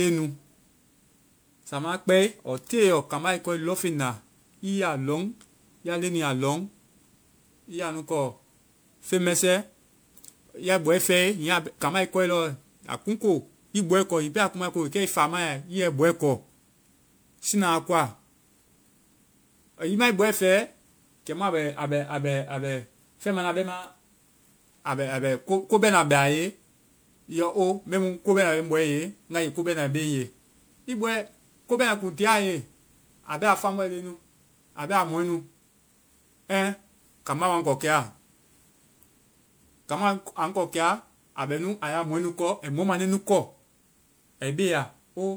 leŋɛ nu. saama a kpɛe ɔɔ teɔ. Kambá i kɔe lɔŋfeŋ la, i ya lɔŋ. Ya leŋɛ nu ya a lɔŋ. I yaa nu kɔ feŋ mɛsɛ, ya i bɔɛ fɛe, hiŋi a- kambá i kɔelɔɔ, hiŋi a kuŋkoo, i bɔɛ kɔ. Hiŋi pɛɛ a kuŋ ma koo, kɛ i faamaiɛ la, i yɛ i bɔɛ kɔsiina a koa. I ma i bɔɛ fɛɛ kɛmu a bɛ feŋ mana, bɛma a bɛ ko bɛna bɛ a ye, i yɔ oo mbemu ko bɛna bɛ i bɔɛ ye, ŋgae ko bɛna bee ŋ nye? I bɔɛ ko bɛna kuŋ tia a ye, a bɛ a feŋ, a bɛ aamɔɛnu. Kambá wa ŋ ko kɛa, kambá. a ŋ kɔ kɛa, a bɛ nu a yaa mɔɛnu kɔ, ai mɔmande nu kɔ. Ai baya, oo